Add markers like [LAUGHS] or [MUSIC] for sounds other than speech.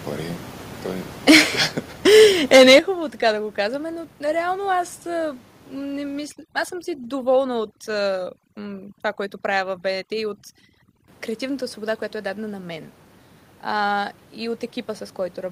пари, той... [LAUGHS] е, не е хубаво така да го казваме, но реално аз не мисля... Аз съм си доволна от а, това, което правя в БДТ, и от креативната свобода, която е дадена на мен. А, и от екипа, с който